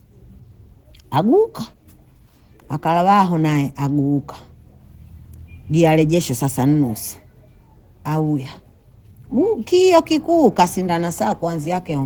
aguka akalawaho naye aguuka, dia rejesho sasa nnusu auya kio kikuu kasinda nasaa kwanzia nkeo